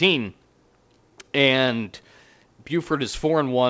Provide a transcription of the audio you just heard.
and Beaufort is four and one.